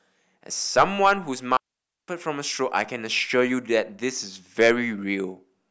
as someone whose mom suffered from a stroke I can assure you that this is very real